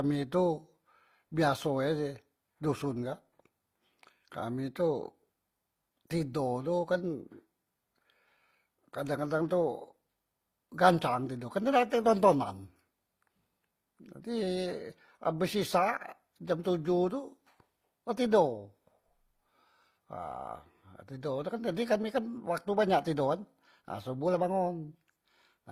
kami tu biaso e doson kak, kami tu tido tu kan kadang- kadang tu gancang tido kak, karne dak tek tontonan, jadi abes isya jam tojoh tu la tido ha tido tu kan jadi kami waktu banyak tido kan, ha soboh la bangun